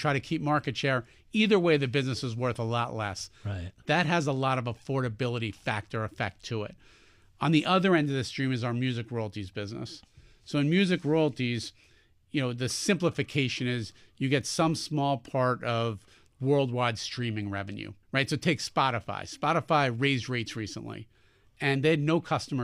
try to keep market share. Either way, the business is worth a lot less. Right. That has a lot of affordability factor effect to it. On the other end of the stream is our music royalties business. So in music royalties, you know, the simplification is you get some small part of worldwide streaming revenue, right? So take Spotify. Spotify raised rates recently and they had no customer